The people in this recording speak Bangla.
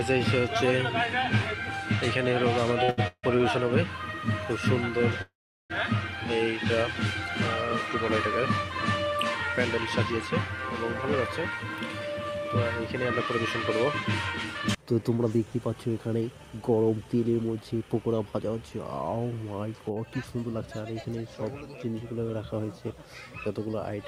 এসে হচ্ছে এখানে আমাদের পরিবেশন হবে খুব সুন্দর এইটা কি বলে এটাকে প্যান্ডেল সাজিয়েছে এবং ভালো লাগছে তো এইখানে আমরা পরিবেশন করবো তো তোমরা দেখতে পাচ্ছ এখানে গরম তেলের মধ্যে পকোড়া ভাজা হচ্ছে আও মাই কত সুন্দর লাগছে আর এখানে সব জিনিসগুলো রাখা হয়েছে যতগুলো আইটেম